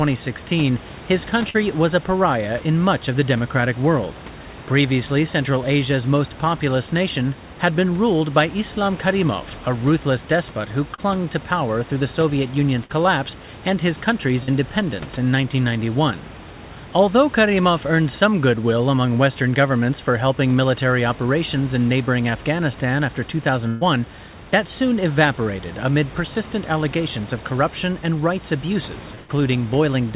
2016, his country was a pariah in much of the democratic world. Previously, Central Asia's most populous nation had been ruled by Islam Karimov, a ruthless despot who clung to power through the Soviet Union's collapse and his country's independence in 1991. Although Karimov earned some goodwill among Western governments for helping military operations in neighboring Afghanistan after 2001, that soon evaporated amid persistent allegations of corruption and rights abuses, including boiling